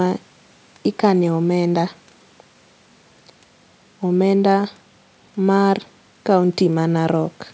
ma ikane omenda, omenda mar county ma Narok